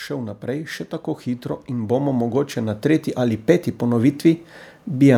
šel naprej še tako hitro in bomo mogoče na tretji ali peti ponovitvi